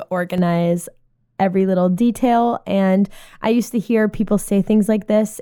organize every little detail. And I used to hear people say things like this